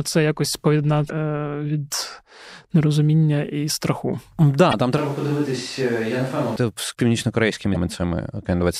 це якось поєднати е, від нерозуміння і страху. Так, да, там треба подивитись, я не фен, ти з північно-корейськими цими КН-23,